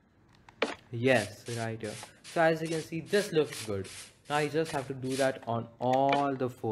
yes right here so as you can see this looks good now you just have to do that on all the four